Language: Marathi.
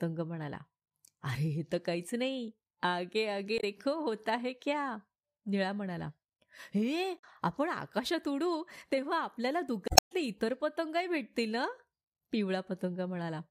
पतंग म्हणाला अरे हे तर काहीच नाही आगे आगे देखो होता है क्या निळा म्हणाला हे आपण आकाशात उडू तेव्हा आपल्याला दुकानातले इतर पतंगही भेटतील ना पिवळा पतंग म्हणाला